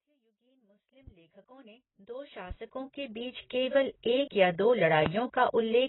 मध्ययुगीन मुस्लिम लेखकों ने दो शासकों के बीच केवल एक या दो लड़ाइयों का उल्लेख